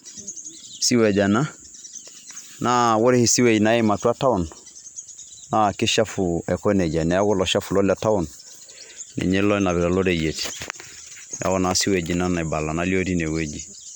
Siwage ena naa ore siwage naiim atua town kechafu aiko neja. Neaku lochafu le town ninye loinapitaa oloriyet neaku naa siwage naibala nalio tinewueji.